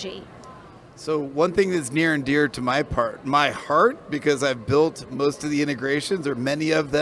So one thing that's near and dear to my part, my heart, because I've built most of the integrations or many of